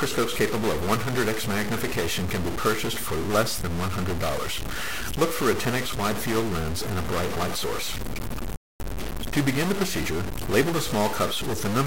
Microscopes capable of 100x magnification can be purchased for less than $100. Look for a 10x wide field lens and a bright light source. To begin the procedure, label the small cups with the number